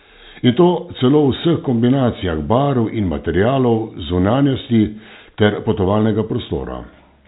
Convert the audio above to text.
In to celo v vseh kombinacijah barv in materialov zunanjosti ter potovalnega prostora.